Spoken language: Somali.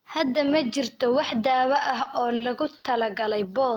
Hadda ma jirto wax daawo ah oo loogu talagalay BOS.